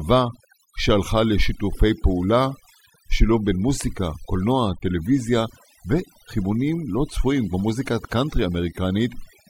אהבה, כשהלכה לשיתופי פעולה, שילוב בין מוסיקה, קולנוע, טלוויזיה וכיוונים לא צפויים כמו מוזיקת קאנטרי אמריקנית